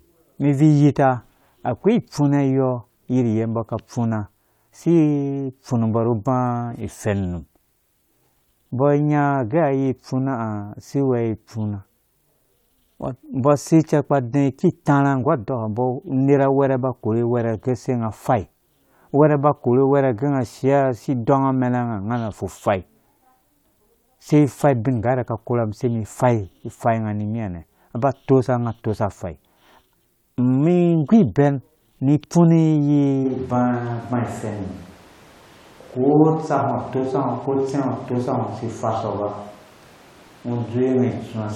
Umum ibvui iyita akai ifuna yɔɔ yiryɛ umbɔ aka afuna si ifuna mbɔ ru uba ifɛn num umbɔ anya agɛ ifuna ha asi wea ifunu umbɔ sei cɛ kpura adɛɛ ki itarha nggu adɔkambo unera uwɛrɛ aba akore uwɛrɛ gɛ sai unge afai uwɛrɛ aba akore uwɛrɛ gɛ ngo ashia si idɔnga amenanga unga na so afai sai infai ubin igan ka koram sai umum ifai ifai ung rimi ha nɛ unya ba tosa unga to sa fai mi igu ibɛn nu ifuni iyi uba ifɛn num ko utsakungo atosa ung usi ifasɔ ba ungo udzowe unga itsuwa